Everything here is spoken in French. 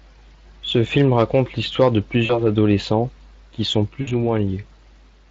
Ce film raconte l'histoire de plusieurs adolescents, qui sont plus liés.